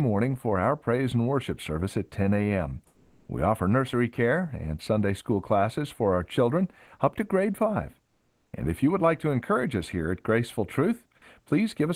morning for our praise and worship service at 10 a.m. We offer nursery care and Sunday school classes for our children up to grade 5. And if you would like to encourage us here at Graceful Truth, please give us